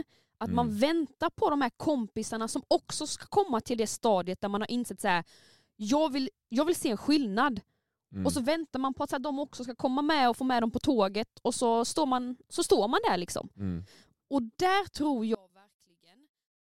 att mm. man väntar på de här kompisarna som också ska komma till det stadiet där man har insett så här, jag vill, jag vill se en skillnad. Mm. Och så väntar man på att de också ska komma med och få med dem på tåget och så står man, så står man där liksom. Mm. Och där tror jag verkligen